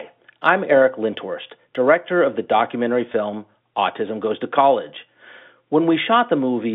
I'm Eric Lindhorst, director of the documentary film Autism Goes to College. When we shot the movie